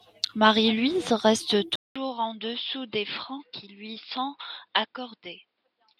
Marie-Louise reste toujours en dessous des francs qui lui sont accordés.